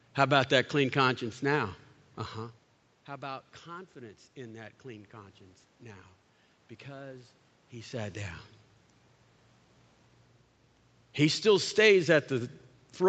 How about that clean conscience now? Uh huh. How about confidence in that clean conscience now? Because he sat down. He still stays at the